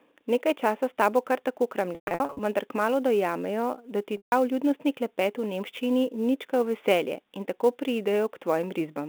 Nekaj časa s tabo kar tako kramljajo, vendar kmalu dojamejo, da ti ta vljudnostni klepet v nemščini ni nič kaj v veselje, in tako preidejo k tvojim risbam.